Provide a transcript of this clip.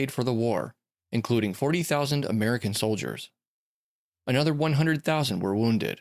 for the war, including 40,000 American soldiers. Another 100,000 were wounded.